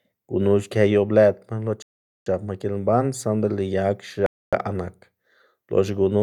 gunu xkë yoꞌb lëdma lo c̲h̲apma gilmban, saꞌnda lëꞌ yag x̱aꞌ nak loxna gunu